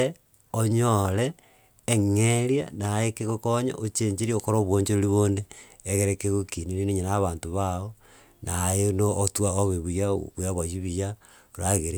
onyooore eng'eria, naye kigokonye ochenchiri okore obwochorori bonde, egere kegokinie rende onye na abanto bago, naye no otwa obe buya, bweboyie buya, oragere